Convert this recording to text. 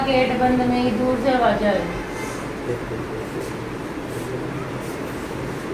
gate बंद में दूर से आवाज आ रही